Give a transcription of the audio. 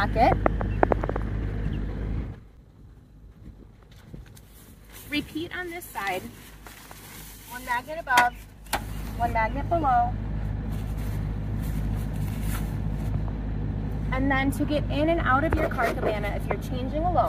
pocket repeat on this side. One magnet above, one magnet below. And then to get in and out of your car cabana, if you're changing alone,